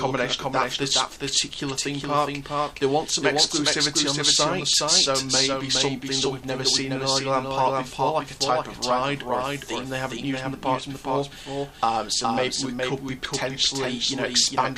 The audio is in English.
we're looking at a combination of that for this particular theme park. They want some exclusivity on the site, so maybe something that we've never seen in a Legoland park before, like a type of ride or a theme they haven't used in the parks before. Um, so maybe we could be potentially, you know,